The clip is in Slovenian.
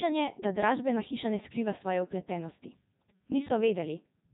je, da dražbena hiša ne skriva svoje vpletenosti: "Niso vedeli.